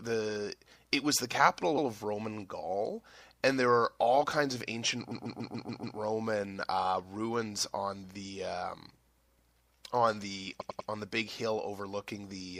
the it was the capital of Roman Gaul, and there are all kinds of ancient Roman uh, ruins on the um, on the on the big hill overlooking the